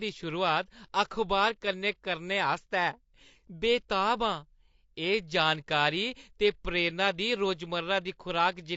दी शुरुआत अखबार कन्नै करने आस्तै बेताब आं। एह् जानकारी ते प्रेरणा दी रोजमर्रा दी खुराका